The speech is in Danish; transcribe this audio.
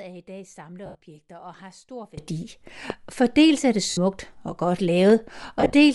er i dag samleobjekter og har stor værdi. For dels er det smukt og godt lavet, og dels,